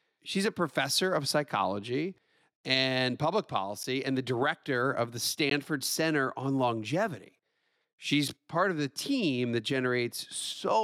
She's a professor of psychology and public policy and the director of the Stanford Center on Longevity. She's part of the team that generates so